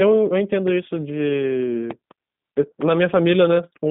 eu, eu entendo isso de... eu- na minha família, né, um,